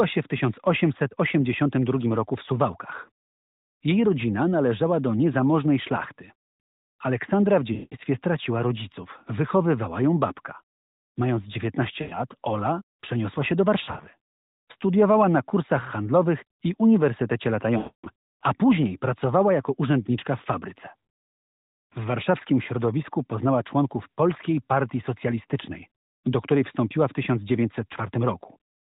się w 1882 roku w Suwałkach. Jej rodzina należała do niezamożnej szlachty. Aleksandra w dzieciństwie straciła rodziców, wychowywała ją babka. Mając 19 lat, Ola przeniosła się do Warszawy. Studiowała na kursach handlowych i uniwersytecie latającym, a później pracowała jako urzędniczka w fabryce. W warszawskim środowisku poznała członków Polskiej Partii Socjalistycznej, do której wstąpiła w 1904 roku.